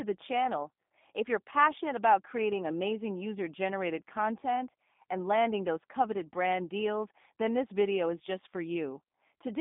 the channel. If you're passionate about creating amazing user-generated content and landing those coveted brand deals, then this video is just for you.